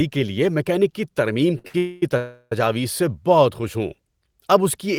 کے لیے میکینک کی ترمیم کی تجاویز سے بہت خوش ہوں۔ اب اس کی